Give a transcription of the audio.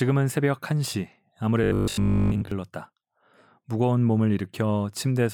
지금은 새벽 1시. 아무래도 잠을 자긴 글렀다. 무거운 몸을 일으켜 침대에서